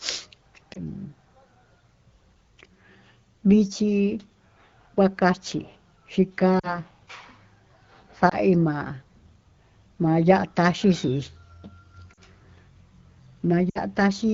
vichí huakachí xhika'á xai ma'á maya taxhi xhí, maya'á taxhi